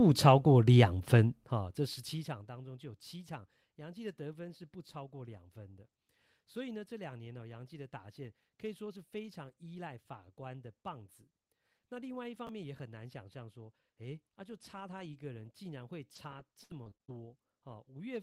不超过两分。哈，这十七场当中就有七场杨记的得分是不超过两分的，所以呢这两年呢杨记的打线可以说是非常依赖法官的棒子。那另外一方面也很难想象说，哎啊就差他一个人竟然会差这么多。好，五月